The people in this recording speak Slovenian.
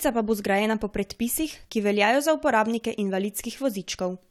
pa bo zgrajena po predpisih, ki veljajo za uporabnike invalidskih vozičkov.